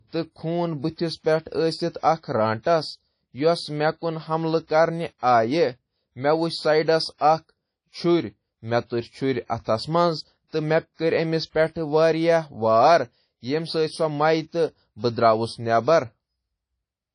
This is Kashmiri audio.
تہٕ خونریز بُتھ اوس، أکۍ جادوگرن کٔر مےٚ پیٚٹھ حملہٕ کرنٕچ کوٗشش، کھوورِ طرفہٕ لوٚب مےٚ اکھ چاقو تہٕ تُل چاقو پتہٕ مےٚ کوٚر جادوگرس پیٚٹھ حملہٕ تہٕ مےٚ کوٚر سُہ مٲر۔